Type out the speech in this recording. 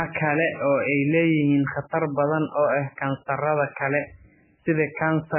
kale oo ay leeyihiin khatar badan oo ah kansarrada kale, sida kansarka